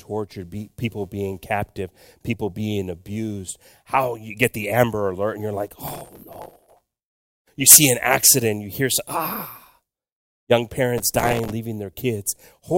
tortured, be, people being captive, people being abused. How you get the Amber Alert and you're like, oh no. You see an accident, you hear, ah, young parents dying, leaving their kids.